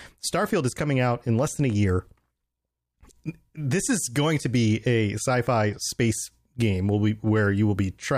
Starfield is coming out in less than a year. This is going to be a sci fi space game will be where you will be